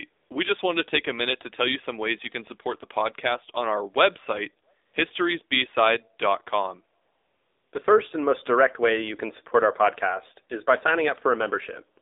we just wanted to take a minute to tell you some ways you can support the podcast on our website, historysbside.com. The first and most direct way you can support our podcast is by signing up for a membership.